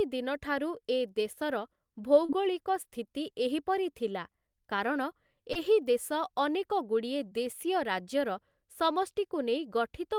ଦିନଠାରୁ ଏ ଦେଶ ଭୌଗୋଳିକ ସ୍ଥିତି ଏହିପରିଥିଲା କାରଣ ଏହି ଦେଶ ଅନେକଗୁଡ଼ିଏ ଦେଶୀୟ ରାଜ୍ୟର ସମଷ୍ଟିକୁ ନେଇ ଗଠିତ